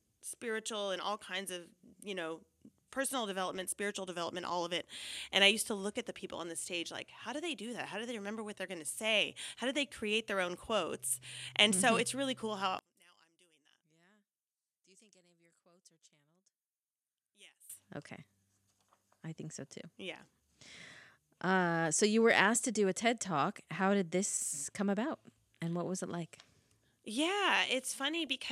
spiritual and all kinds of you know personal development, spiritual development, all of it. And I used to look at the people on the stage like, how do they do that? How do they remember what they're going to say? How do they create their own quotes? And mm-hmm. so it's really cool how now I'm doing that. Yeah. Do you think any of your quotes are channeled? Yes. Okay. I think so too. Yeah. Uh, so you were asked to do a TED talk. How did this come about, and what was it like? Yeah, it's funny because